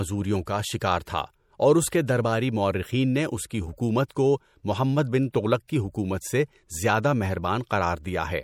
معذوریوں کا شکار تھا اور اس کے درباری مورخین نے اس کی حکومت کو محمد بن تغلق کی حکومت سے زیادہ مہربان قرار دیا ہے۔